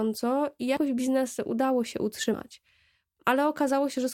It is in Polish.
bieżąco i jakoś biznesy udało się utrzymać. Ale okazało się, że